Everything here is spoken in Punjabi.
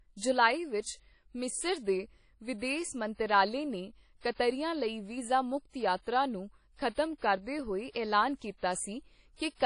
ਜੁਲਾਈ ਵਿੱਚ ਮਿਸਰ ਦੇ ਵਿਦੇਸ ਮੰਤਰਾਲੇ ਨੇ ਕਤਰੀਆਂ ਲਈ ਵੀਜ਼ਾ ਮੁਕਤ ਯਾਤਰਾ ਨੂੰ ਖ਼ਤਮ ਕਰਦੇ ਹੋਏ ਐਲਾਨ ਕੀਤਾ ਸੀ ਕੀ